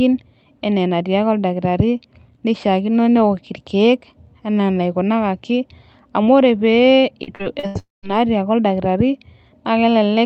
enaa enatiaka oldakitari neishiakino newok irkeek enaa enaikunakaki amu ore pee itu esuj inatiaka oldakitari naa kelelek